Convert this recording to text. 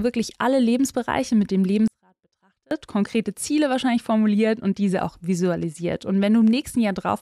wirklich alle Lebensbereiche mit dem Lebensrat konkrete Ziele wahrscheinlich formuliert und diese auch visualisiert. Und wenn du im nächsten Jahr